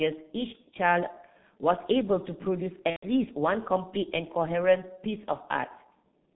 each child was able to produce at least one complete and coherent piece of art